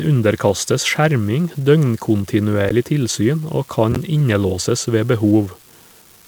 underkastes skjerming, døgnkontinuerlig tilsyn og kan innelåses ved behov.